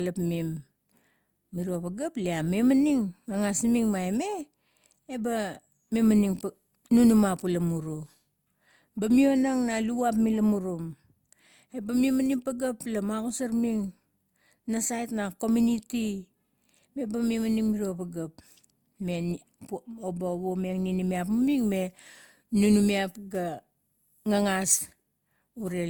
mim. Mirio pageap le a me mimianing, gagas ming maime eba mimaning ninimiap uta muru. Eba meonang na luvap mi la murum, eba mi maning pageap la ma gosarming nasait na komiuniti laba me manim mirio pageap, me eba owameng ninimiap ming, me nunumiap ga gagas ure